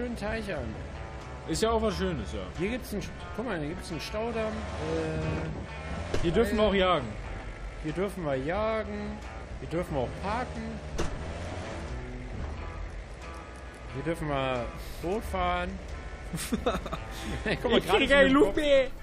schönen Teich an. Ist ja auch was Schönes, ja. Hier gibt's einen, guck mal, hier gibt's einen Staudamm. Äh, hier dürfen wir auch jagen. Hier dürfen wir jagen. Hier dürfen wir auch parken. Hier dürfen wir Boot fahren. hey, guck mal, ich kriege eine Lupe!